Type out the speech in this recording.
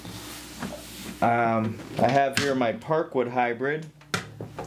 Um, I have here my Parkwood Hybrid.